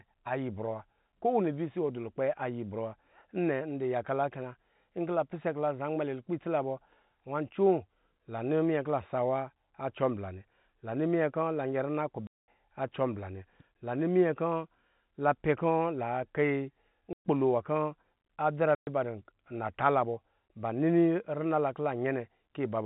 ayibr ɔwa kowini avisi wɔ du lukpɛ ayibrɔ wa nnɛ ndu yaka la kɛ na nkɔ la pisɛ kɔ la zanma lɛ lukpɛ itsi labɔ nwa ancoo lanɔ minyɛ kɔ la sawa acɔmbla nɛ lanɛ minyɛ kɔ lanyɛrina kubɛ a cɔmbla nɛ lanɔ minyɛ kɔ lapɛ kɔ lakeyi nkpilo nwa kɔ adzarave ba du lata la bɔ ba ni rina la kɔ la nyɛ nɛ ikɔ ba